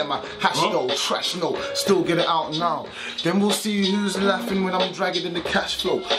then my hash oh. no, trash no, still get it out now. Then we'll see who's laughing when I'm dragging in the cash flow.